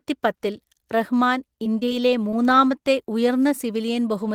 രണ്ടായിരത്തിപ്പത്തില്‍ റഹ്‌മാൻ ഇന്ത്യയിലെ മൂന്നാമത്തെ ഉയർന്ന സിവിലിയൻ